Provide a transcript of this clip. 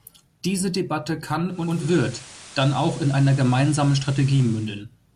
Diese Debatte kann und wird dann auch in einer gemeinsamen Strategie münden.